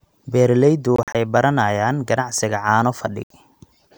Beeraleydu waxay baranayaan ganacsiga caano fadhi.